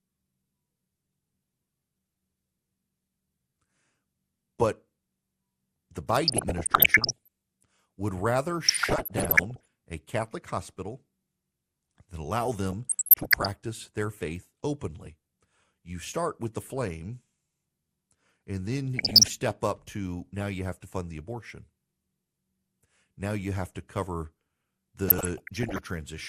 But the Biden administration would rather shut down a Catholic hospital than allow them to practice their faith openly you start with the flame and then you step up to now you have to fund the abortion. Now you have to cover the gender transition.